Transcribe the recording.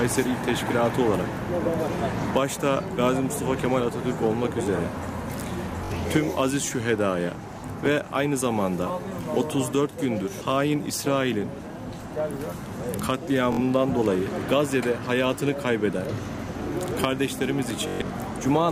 Kayseri İl Teşkilatı olarak başta Gazi Mustafa Kemal Atatürk olmak üzere tüm aziz şühedaya ve aynı zamanda 34 gündür hain İsrail'in katliamından dolayı Gazze'de hayatını kaybeden kardeşlerimiz için cuma